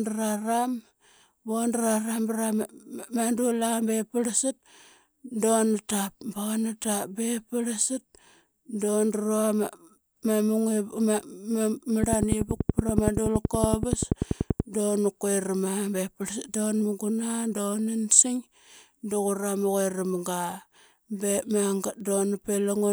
durararam, bona raram brama, ma dul aa bep pralsat, dun tap bon tap bep parlsat. Dundru ama marlan ivuk pra ma dulkovas sana kuiram aa bep parlsat don mugun aa dunansing da qurama quiram ga. Bep magat dona pilang